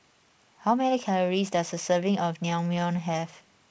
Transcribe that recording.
how many calories does a serving of Naengmyeon have